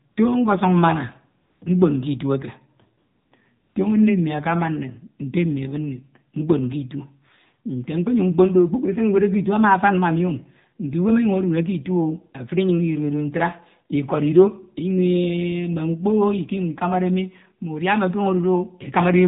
Toño nkesuk mmana mkpon mi ke itu eke toño nne mmi akaman nin mkpon ƙitu. Nte nkonyuñ mkponde oro, kpukpru se nkọnguñ nkudde ama afan ma ami o. Nte uwem ọnyuñ odude ke itu, efun nnyin inyuñ iduntra, ikọrido inyuñ i mme mkpo ikọnyuñ ikemade mi oh ekamade